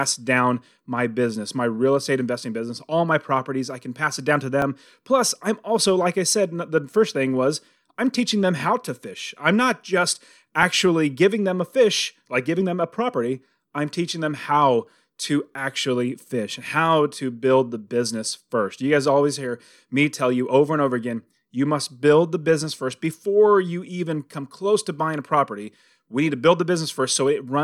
down my business, my real estate investing business, all my properties. I can pass it down to them. Plus, I'm also, like I said, the first thing was I'm teaching them how to fish. I'm not just actually giving them a fish, like giving them a property, I'm teaching them how to actually fish, how to build the business first. You guys always hear me tell you over and over again you must build the business first before you even come close to buying a property. We need to build the business first so it runs